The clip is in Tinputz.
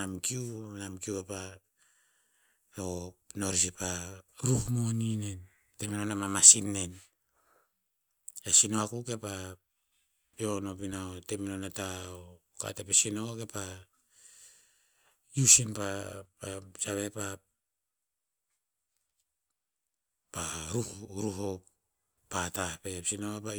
nam kiu, nam kiu vapa to no rer sih pa ruh moni nen. Te menon ama masin nen. E si no akuk kepah ion hop in a te menon o tah o kat e pasi no kepa use in pa- pa saveh, pa- pa ruh o ruh o pa tah peh, e pasi no kepah